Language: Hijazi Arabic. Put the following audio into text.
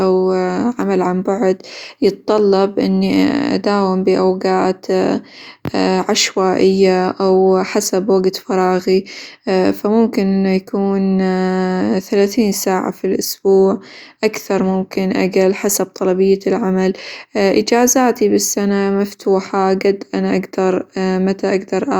أو عمل عن بعد يتطلب إني أداوم بأوقات عشوائية، أو حسب وقت فراغي، فممكن إنه يكون ثلاثين ساعة في الأسبوع أكثر ممكن أقل، حسب طلبية العمل، إجازاتي بالسنة مفتوحة قد أنا أقدر، متى أقدر